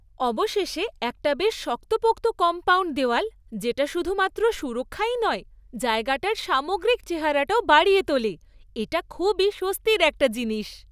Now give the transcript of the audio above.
অবশেষে একটা বেশ শক্তপোক্ত কম্পাউণ্ড দেওয়াল যেটা শুধুমাত্র সুরক্ষাই নয় জায়গাটার সামগ্রিক চেহারাটাও বাড়িয়ে তোলে, এটা খুবই স্বস্তির একটা জিনিস।